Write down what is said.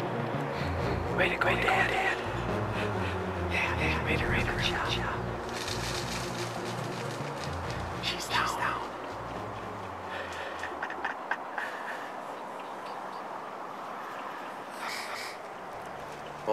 Way to go, Dad. Yeah, you made a real good shot. She's down.